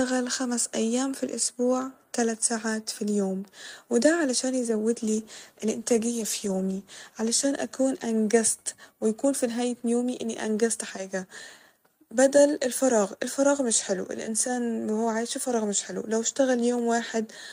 أشتغل خمس أيام في الاسبوع ، تلت ساعات في اليوم وده عشان يزودلي الانتاجية في يومي ، علشان اكون انجزت و يكون ف نهاية يومي اني انجزت حاجة بدل الفراغ ، الفراغ مش حلو ، الانسان وهو عايش الفراغ مش حلو لو اشتغل يوم واحد